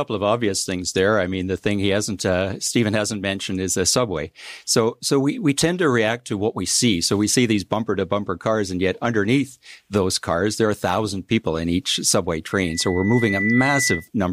couple of obvious things there. I mean, the thing he hasn't, uh, Stephen hasn't mentioned is a subway. So, so we, we tend to react to what we see. So we see these bumper to bumper cars, and yet underneath those cars, there are a thousand people in each subway train. So we're moving a massive number